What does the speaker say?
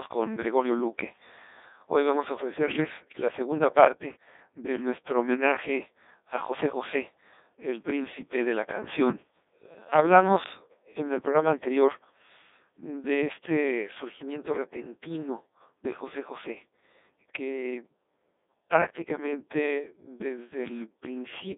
con Gregorio Luque. Hoy vamos a ofrecerles la segunda parte de nuestro homenaje a José José, el príncipe de la canción. Hablamos en el programa anterior de este surgimiento repentino de José José, que prácticamente desde el principio